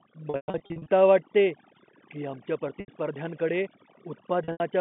मला चिंता वाटते की आमच्या प्रतिस्पर्ध्यांकडे उत्पादनाच्या